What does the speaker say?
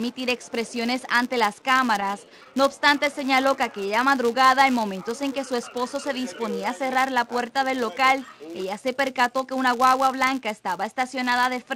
emitir expresiones ante las cámaras. No obstante, señaló que aquella madrugada, en momentos en que su esposo se disponía a cerrar la puerta del local, ella se percató que una guagua blanca estaba estacionada de